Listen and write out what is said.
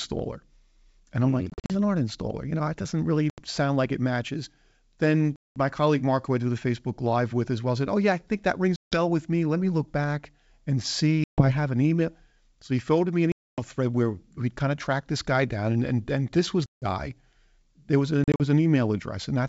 installer. And I'm mm-hmm. like, okay, he's an art installer. You know, it doesn't really sound like it matches. Then my colleague who I do the Facebook Live with as well, said, Oh, yeah, I think that rings bell with me. Let me look back and see have an email. So he forwarded me an thread where we'd kind of track this guy down, and, and, and this was guy. There was, and there was an email address, and that's